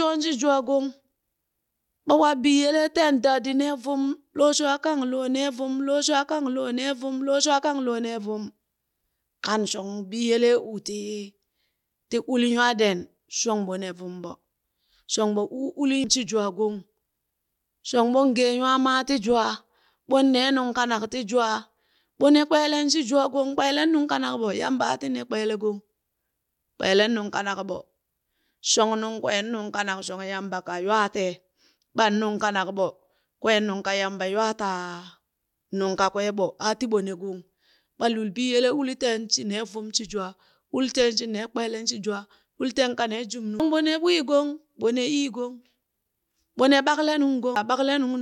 shoon shi jwaa gong ɓawaa biyele kpang daadi nee vum, loshwaa kang loo nee vum, looshwaa kang loo nee vum, looshwaakang lo nee vum, kan shong biyele u ti ti uli nywaaden shong ɓo ne vumgong ɓo shong ɓo ne u uli shi jwaa gong, shong ɓon gee nywaa maa ti jwaa ɓon nee nung kanak ti kwaa ɓo ne kpeelen shi jwaagong kpeelen nungkanak ɓo, Yamba aa ti ne kpeele gong, kpeelen nung kanak ɓo, shong nunkween nung kanak shong Yamba ka nywaatee, ɓan nung kanak ɓo, kween nungka yamba ywaa taa nungkakwe ɓo aa tiɓo ne gong ɓa lul biyele uli teen shi nee vum shi jwaa, ul teen ka nee kpelen shi jwaa, u teen ka ne jumnung shong ɓo ne ɓwii gong, ɓo ne ii gong ɓo ne ɓakle nuŋ gong, aa ɓakle nuŋ